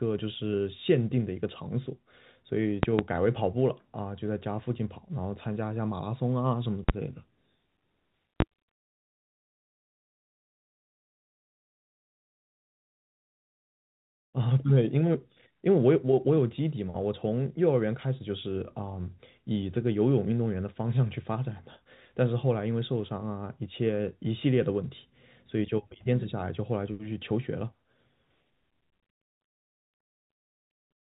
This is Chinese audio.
个就是限定的一个场所，所以就改为跑步了啊、就在家附近跑，然后参加一下马拉松啊什么之类的。啊，对，因为因为我有我我有基底嘛，我从幼儿园开始就是啊、以这个游泳运动员的方向去发展的，但是后来因为受伤啊，一切一系列的问题，所以就没坚持下来，就后来就去求学了。